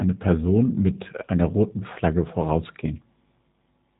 eine Person mit einer roten Flagge vorausgehen.